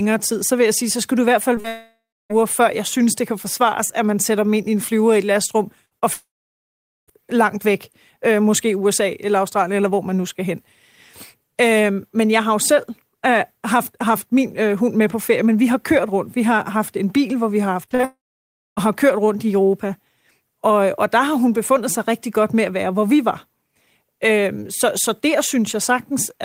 længere tid. Så vil jeg sige, så skulle du i hvert fald være uger, før jeg synes, det kan forsvares, at man sætter dem ind i en flyver i et lastrum og langt væk. Øh, måske USA eller Australien, eller hvor man nu skal hen. Øh, Øh, men jeg har jo selv øh, haft, haft min øh, hund med på ferie, men vi har kørt rundt. Vi har haft en bil, hvor vi har haft plads, og har kørt rundt i Europa. Og, og der har hun befundet sig rigtig godt med at være, hvor vi var. Øh, så, så der synes jeg sagtens,